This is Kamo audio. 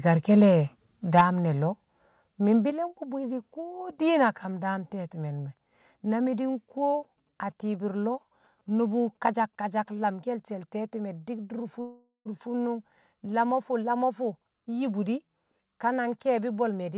yi̱karke̱ le̱ daam ne̱ lo̱o̱ mi̱ mbi̱li̱ngbṵ bwi̱i̱di̱ ko diin a daam te̱ti̱me̱l me̱, na mi̱ di̱ nkawo a ti̱i̱bi̱r lo̱o̱ nṵbṵ kasak kasak lamke̱l she̱l te̱ti̱me̱ di̱k dur fṵ fṵnnung, lamo fṵ lamo fṵ yibu di̱ ka na nke̱e̱bi̱ bwe̱l me̱